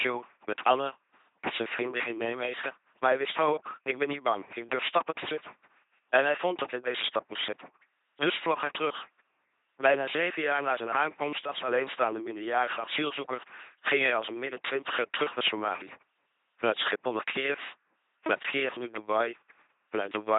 met Anne, met zijn vrienden in Nijmegen. Maar hij wist ook: ik ben niet bang, ik durf stappen te zetten. En hij vond dat hij deze stap moest zetten. Dus vloog hij terug. Bijna zeven jaar na zijn aankomst als alleenstaande minderjarige asielzoeker ging hij als midden twintiger terug naar Somalië. Vanuit Schiphol naar Kiev, vanuit Kiev nu Dubai, vanuit Dubai